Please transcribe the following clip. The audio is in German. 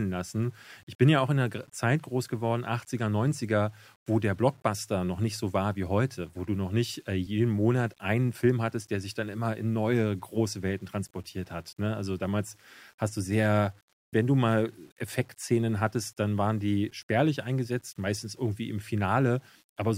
lassen. Ich bin ja auch in einer Zeit groß geworden, 80er, 90er, wo der Blockbuster noch nicht so war wie heute, wo du noch nicht äh, jeden Monat einen Film hattest, der sich dann immer in neue große Welten transportiert hat. Ne? Also damals hast du sehr wenn du mal Effektszenen hattest, dann waren die spärlich eingesetzt, meistens irgendwie im Finale. Aber